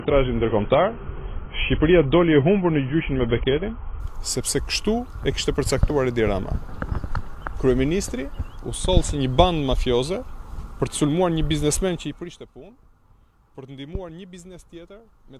arbitrajin arbitrazhit ndërkombëtar, Shqipëria doli e humbur në gjyqin me Beketin, sepse kështu e kishte përcaktuar Edi Rama. Kryeministri u soll si një bandë mafioze për të sulmuar një biznesmen që i prishte punë, për të ndihmuar një biznes tjetër me